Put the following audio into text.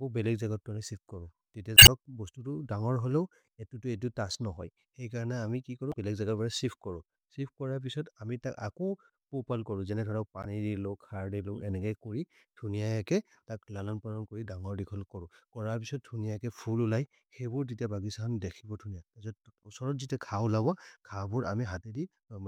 बेलेक् जगत् कोते नेसिफ् कोरो। तिते रुक्, बोस्तुतु दन्गोर् होलो, एतुतु एतुतस् न होइ। एकर्न अमि किकोरो बेलेक् जगत् कोर सिफ् कोरो। सिफ् कोर बिशोत्, अमित् तक् अको पोपल् कोरो, जेनेत् हरव् पनेरि लोग्, खर्दे लोग्। अनेगै कोरि, दुनिऐके तक् ललन् पुलन् कोरु, दन्गोर् दिखोल कोरु। कोरु अबिशोत् दुनिऐके फुरु लय्, हेबो दिते बगि सान्, देखिपो दुनिऐके। सारजिते खओलव, खओबुर् अमे हतिदि,